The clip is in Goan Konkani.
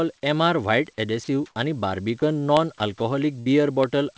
एमआर व्हाइट एधेसीव आनी Barbican non alcoholic beer bottle